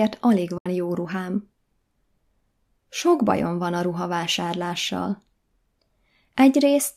alig van jó ruhám. Sok bajom van a ruhavásárlással. Egyrészt